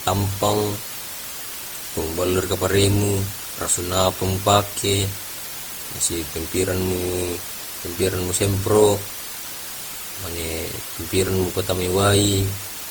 tampang komballo rikaparemu. Rasona mupake sipipirennu mu pipirenmu sempro. Mane mu patamai wae,